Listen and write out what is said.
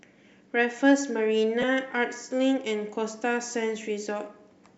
Raffles Marina Arts Link and Costa Sands Resort